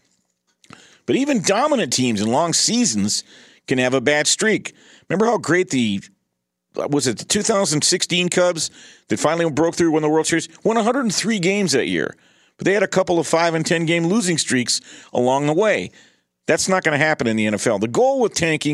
But even dominant teams in long seasons can have a bad streak. Remember how great the was it the 2016 Cubs that finally broke through won the World Series? Won 103 games that year. But they had a couple of five and 10 game losing streaks along the way. That's not going to happen in the NFL. The goal with tanking